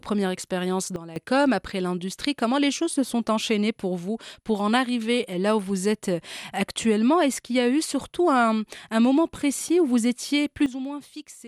première expérience dans la com, après l'industrie, comment les choses se sont enchaînées pour vous pour en arriver là où vous êtes euh, actuellement Est-ce qu'il y a eu surtout un, moment précis où vous étiez plus ou moins fixé